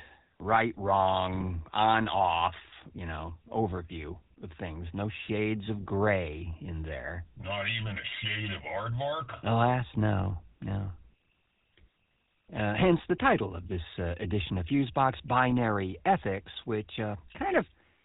right wrong, on off, you know, overview of things. No shades of gray in there. Not even a shade of aardvark? Alas, no, no. Uh, hence the title of this uh, edition of Fusebox Binary Ethics, which uh, kind of